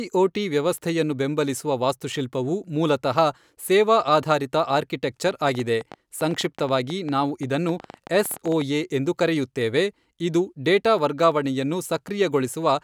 IoT ವ್ಯವಸ್ಥೆಯನ್ನು ಬೆಂಬಲಿಸುವ ವಾಸ್ತುಶಿಲ್ಪವು ಮೂಲತಃ ಸೇವಾ ಆಧಾರಿತ ಆರ್ಕಿಟೆಕ್ಚರ್ ಆಗಿದೆ ಸಂಕ್ಷಿಪ್ತವಾಗಿ ನಾವು ಇದನ್ನು ಎಸ್ಓಎ ಎಂದು ಕರೆಯುತ್ತೇವೆ ಇದು ಡೇಟಾ ವರ್ಗಾವಣೆಯನ್ನು ಸಕ್ರಿಯಗೊಳಿಸುವ